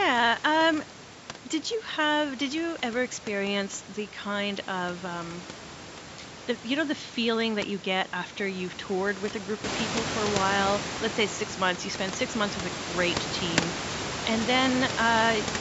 Yeah. Um, did you have did you ever experience the kind of um the you know the feeling that you get after you've toured with a group of people for a while? Let's say 6 months, you spend 6 months with a great team and then uh